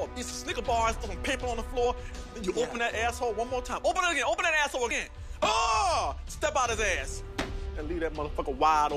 up, these snicker bars, throw some paper on the floor, then you yeah. open that asshole one more time. Open it again, open that asshole again. Oh! Step out his ass and leave that motherfucker wide